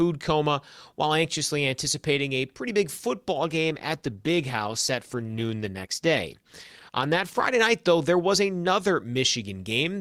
food coma while anxiously anticipating a pretty big football game at the big house set for noon the next day. On that Friday night, though, there was another Michigan game